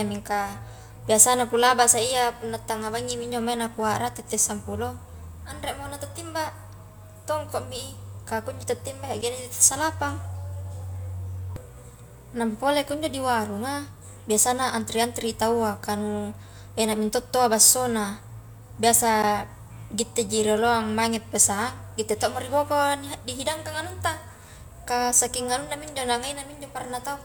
mingka biasana kulabasa iya punna tanga bangimi injo mai nah kua ara tette sampulo anremo na tatimba, tongko mi i kah kunjo tatimba iya saggenaji tette salapang, nam pole kunjo di warunga biasana antri-antri taua kah anu enak minto tawwa bassona, biasa gitteji rioloang mange pesan gitte to mo riboko ni di hidangkan anunta kah saking anunnami injo nagainnami injo padanna tau